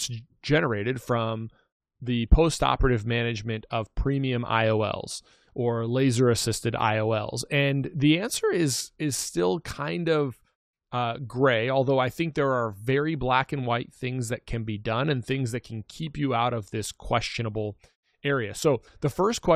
generated from the post operative management of premium IOLs or laser assisted IOLs? And the answer is is still kind of uh, gray, although I think there are very black and white things that can be done and things that can keep you out of this questionable area. So the first